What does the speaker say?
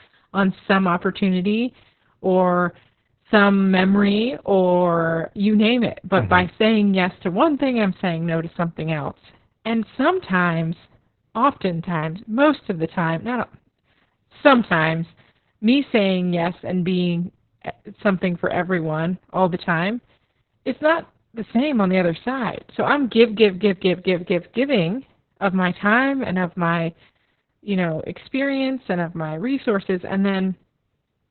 on some opportunity or some memory or you name it. But mm-hmm. by saying yes to one thing, I'm saying no to something else. And sometimes, oftentimes, most of the time, not sometimes, me saying yes and being eh, something for everyone all the time, it's not the same on the other side. So I'm give, give, give, give, give, give, giving of my time and of my, you know, experience and of my resources. And then